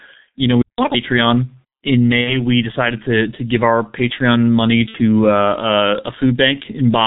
You know, we have a Patreon in May, we decided to to give our Patreon money to uh, uh, a food bank in